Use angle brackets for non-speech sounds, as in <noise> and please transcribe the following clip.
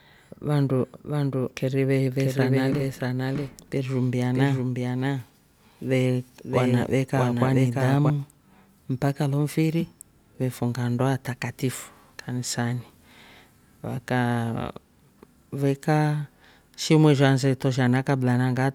vandu keri ve- vesana le <noise> veshumbiana ve- wana wekaa kwa nidhamu mpaka lo mfiri ve funga ndoa takatifu kanisani, wakaa- vekaa shi mwesha ansha itoshana kabla hata